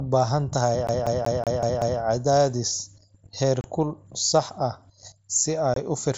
u baahan tahay cadaadis heerkul sax ah si ay u